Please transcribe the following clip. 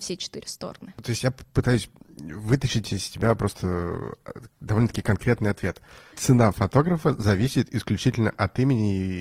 все четыре стороны. То есть я пытаюсь вытащить из тебя просто э, довольно-таки конкретный ответ. Цена фотографа зависит исключительно от имени,